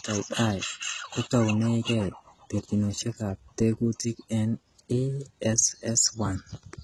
type I kotounengei terchinosiekab tekutik en ASS1.